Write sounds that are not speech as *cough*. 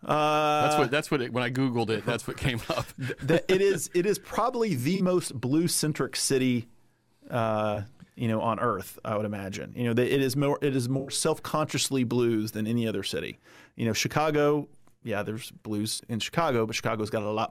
Uh, that's what that's what it, when I googled it, that's what came up. *laughs* it is it is probably the most blue centric city uh, you know, on Earth. I would imagine. You know, it is more it is more self consciously blues than any other city. You know, Chicago. Yeah, there's blues in Chicago, but Chicago's got a lot